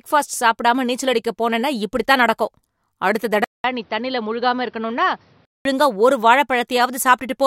Breakfast சாப்பிடாம நீச்சல் அடிக்க போனேன்னா இப்படித்தான் நடக்கும். அடுத்த தடவை நீ தண்ணில முழுகாம இருக்கணும்னா, ஒழுங்கா ஒரு வாழைப்பழத்தையாவது சாப்டுட்டு போ.